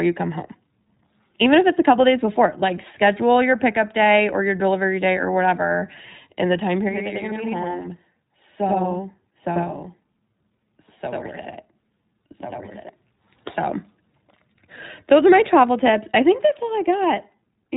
you come home. Even if it's a couple days before, like schedule your pickup day or your delivery day or whatever in the time period that you're going to be home. So, so, so worth it. So worth it. So, those are my travel tips. I think that's all I got.